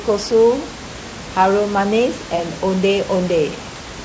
Kosui Harum Manis and Ondeh Ondeh